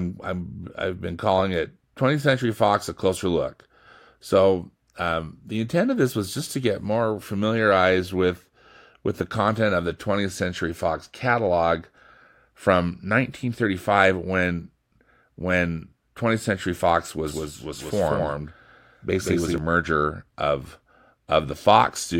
I'm, I'm, I've been calling it 20th Century Fox A Closer Look. So, um, the intent of this was just to get more familiarized with, with the content of the 20th Century Fox catalog from 1935 when, when 20th Century Fox was was formed basically was a merger of of the Fox